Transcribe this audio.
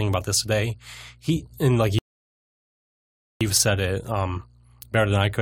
thinking about this today. He and like you've said it um, better than I could.